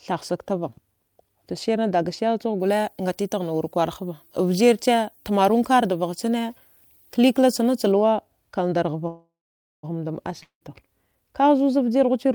thaghsagtava to sirna daga selchagh gole nga titaghna kwara hava vjirche tamarumkar davgha chane kliklach nachalwa kalndargham asbita kaghzuza vjirghhuce